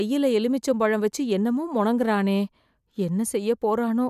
கையில் எலுமிச்சம் பழம் வெச்சு, என்னமோ மொணங்கறானே... என்ன செய்யப் போறோனோ..